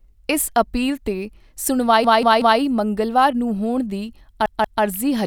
ਇਸ ਅਪੀਲ 'ਤੇ ਸੁਣਵਾਈ ਮੰਗਲਵਾਰ ਨੂੰ ਹੋਣ ਦੀ ਅਰਜ਼ੀ